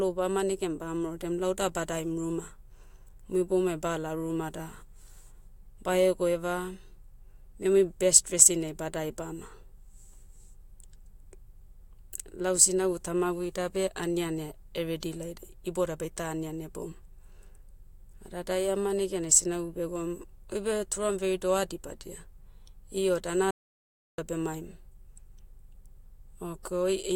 bama negen bamaorodiam lauda badaem ruma. Mui boumiai bala ruma da, baegoeva, muimui best dressing ai badai bama. Lau sinagu tamagu ida beh, anian eh- redi laidi, ibodai baita anian heboum. Ada dai ama negenai sinagu begwaum, oibe turam veridia oadibadia. Io da na bemaim. O koi,